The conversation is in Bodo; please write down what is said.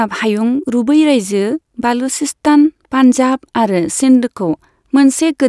हायुं रुबै राइजो, बालुचिस्तान, पान्जाब आरो सिन्धखौ मोनसे